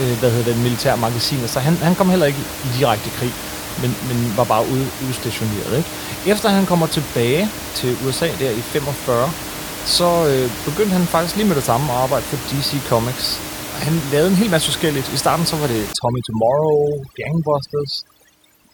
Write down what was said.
øh, hvad hedder det, magasiner. så han, han kom heller ikke i direkte krig, men, men var bare ud, udstationeret. Ikke? Efter han kommer tilbage til USA der i 45, så øh, begyndte han faktisk lige med det samme at arbejde for DC Comics. Han lavede en hel masse forskelligt. I starten så var det Tommy Tomorrow, Gangbusters,